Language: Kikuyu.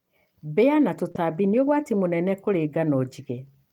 Mbĩa na tũtambi nĩũgwati mũnene kũrĩ ngano njige.